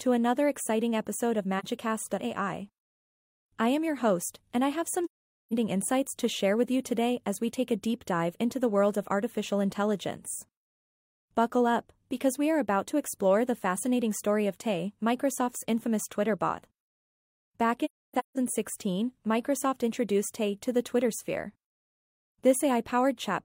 to another exciting episode of Magicast.ai. I am your host, and I have some spellbinding insights to share with you today as we take a deep dive into the world of artificial intelligence. Buckle up, because we are about to explore the fascinating story of Tay, Microsoft's infamous Twitter bot. Back in 2016, Microsoft introduced Tay to the Twitter sphere. This AI powered chatbot